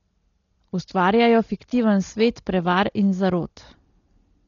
Ustvarjajo fiktiven svet prevar in zarot.